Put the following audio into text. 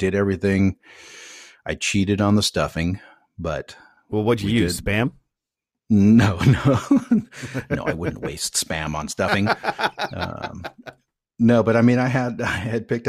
did everything i cheated on the stuffing but well what'd you we use did, spam no no no i wouldn't waste spam on stuffing um no but i mean i had i had picked